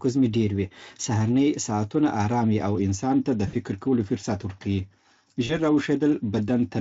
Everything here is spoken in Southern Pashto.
مې ډېر وي. سهارني ساعتونه ارام وي او انسان ته د فکر کولو فرصت ورکوي. راویښېدل بدن ته